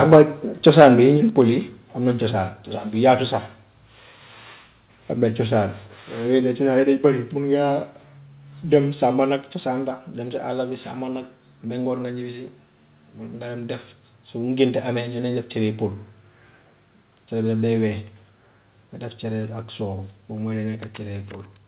mooy cosaan bi ñun pël yi am nañ cosaan, cosaan bu yaatu sax, am nañ cosaan yooyu nag cosaan yi dañ bari mun ngaa dem sàmm nag cosaan la, dem si àll bi sàmm nag ba ngoon nga ñibbi si. Mun nga dem def su ngénte amee nga ne def cere pël, cere day weex nga def cere ak soow boobu moo dee nekka cere pël.